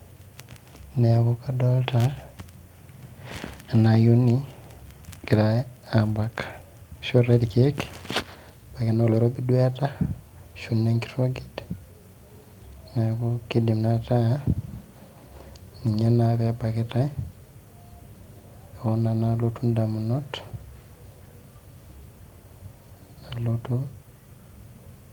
neaku kadolta enaayioni egirai abak isboritae irkiek ebaki na oloirobi duo eeta ashu enkoroget neaku kidim naa ataa ninye ebakitae oo nanu ninye nalotu ndamunot